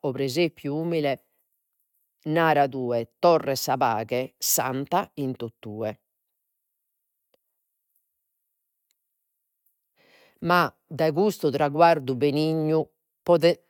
o presepiu umile nara tue, torret sa paghe santa in totue. Ma dai custu traguardu benignu